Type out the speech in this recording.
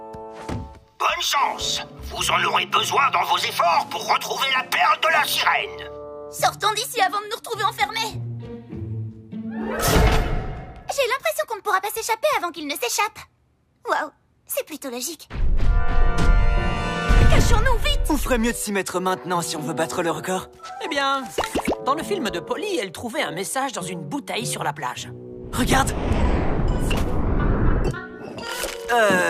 Bonne chance Vous en aurez besoin dans vos efforts pour retrouver la perle de la sirène Sortons d'ici avant de nous retrouver enfermés J'ai l'impression qu'on ne pourra pas s'échapper avant qu'il ne s'échappe Waouh, c'est plutôt logique nous vite On ferait mieux de s'y mettre maintenant si on veut battre le record. Eh bien, dans le film de Polly, elle trouvait un message dans une bouteille sur la plage. Regarde Euh...